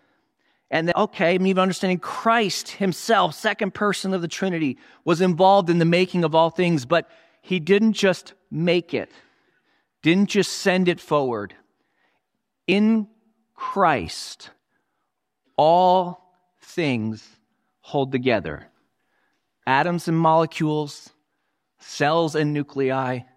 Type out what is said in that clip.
and that, okay, I'm even understanding Christ himself, second person of the Trinity, was involved in the making of all things, but he didn't just make it, didn't just send it forward. In Christ, all things hold together atoms and molecules, cells and nuclei,